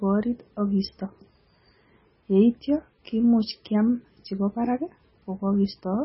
orit ak kiisto. Ye ityo kimuch kyam chebo barak ii, kogokiisto